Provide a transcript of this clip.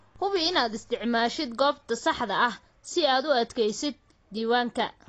Hubi inaad isticmaashid goobta saxda ah si aad u kaydisid diiwaanka